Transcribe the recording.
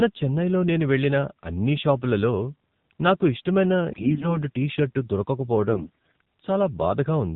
చెన్నైలో నేను వెళ్లిన అన్ని షాపులలో నాకు ఇష్టమైన ఇజోడ్ టీ షర్టు దొరకకపోవటం చాలా బాధగా ఉంది.